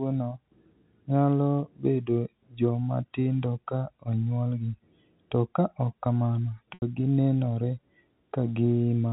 tuwono nyalo bedo joma tindo ka onyuolgi, to ka ok kamano, to ginenore ka gima